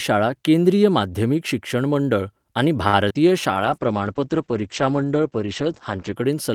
शाळा केंद्रीय माध्यमीक शिक्षण मंडळ आनी भारतीय शाळा प्रमाणपत्र परिक्षा मंडळ परिशद हांचेकडेन